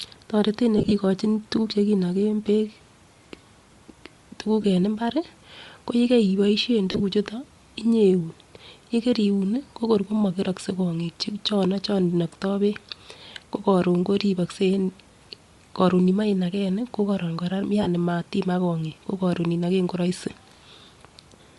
Toretet nekikochin tukuk chekinoken beek tukuk en imbar ko yekeboishen tukuk chuton iyeun, yekeun ko kor komokerokse kongik chono chon inokto beek ko korun koribokse en korun imoi inaken ko koron koraa Yani matimak kongik korun inoken ko roisi.